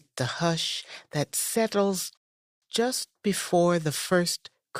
the hush that settles just before the first